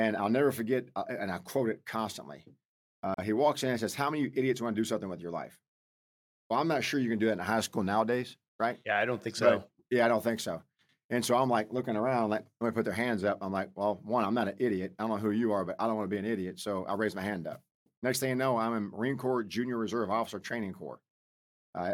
and I'll never forget. Uh, and I quote it constantly. Uh, he walks in and says, "How many idiots want to do something with your life?" Well, I'm not sure you can do that in high school nowadays, right? Yeah, I don't think so. But, yeah, I don't think so. And so I'm like looking around, like let they put their hands up, I'm like, well, one, I'm not an idiot. I don't know who you are, but I don't want to be an idiot. So I raise my hand up. Next thing you know, I'm in Marine Corps Junior Reserve Officer Training Corps uh, at